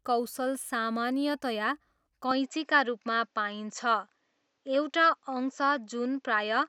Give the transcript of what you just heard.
कौशल सामान्यतया कैँचीका रूपमा पाइन्छ, एउटा अंश जुन प्राय